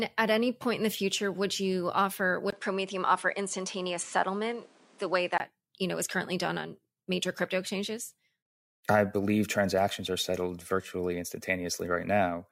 at any point in the future, would you offer, would Prometheum offer instantaneous settlement the way that you know is currently done on major crypto exchanges? I believe transactions are settled virtually instantaneously right now.